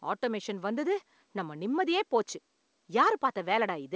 Automation வந்தது நம்ம நிம்மதியே போச்சு, யாரு பாத்த வேல டா இது.